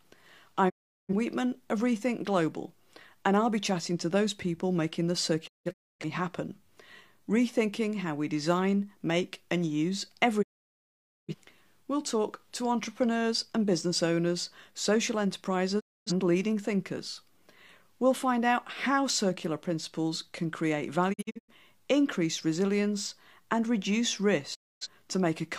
I'm Weetman of Rethink Global, and I'll be chatting to those people making the circular economy happen, rethinking how we design, make, and use everything. We'll talk to entrepreneurs and business owners, social enterprises, and leading thinkers. We'll find out how circular principles can create value increase resilience, and reduce risk to make a